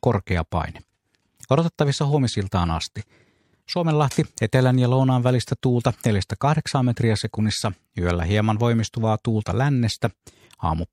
korkeapaine. Odotettavissa huomisiltaan asti – Suomenlahti etelän ja lounaan välistä tuulta 4-8 metriä sekunnissa, yöllä hieman voimistuvaa tuulta lännestä,